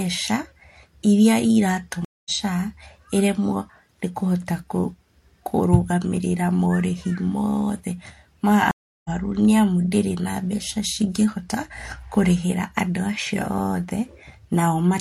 mbeca iria iratũma SHA ĩremwo nĩ kũhota kũrũgamĩrĩra morĩhi moothe ma arwaru, nĩamu ndĩrĩ na mbeca cingĩhota kũrĩhĩra andũ acio othe nao